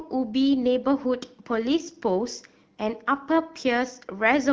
Ubi Neighbourhood Police Post and Upper Peirce Reservoir